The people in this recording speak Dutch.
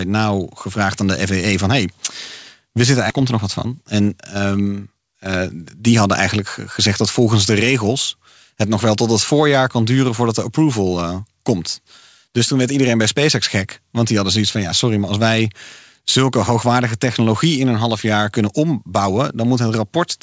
Now gevraagd aan de FAA van... hey, we zitten eigenlijk komt er nog wat van? En ehm, die hadden eigenlijk gezegd dat volgens de regels... het nog wel tot het voorjaar kan duren voordat de approval komt. Dus toen werd iedereen bij SpaceX gek. Want die hadden zoiets van, ja, sorry, maar als wij zulke hoogwaardige technologie in een half jaar kunnen ombouwen, dan moet het rapport